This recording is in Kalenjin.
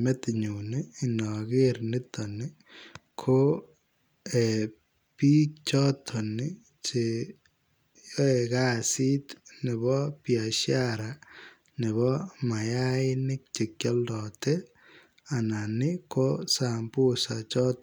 metinyu inoker niton ii ko bik choton cheyoe kasit nebo biashara nebo mayainik chekioldote anan kosambusa ii choton